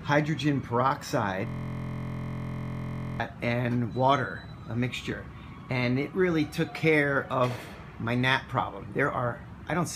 hydrogen peroxide, that, and water, a mixture. And it really took care of my gnat problem. There are, I don't